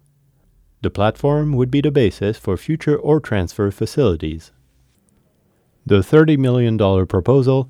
The platform would be the basis for future ore transfer facilities. The $30 million proposal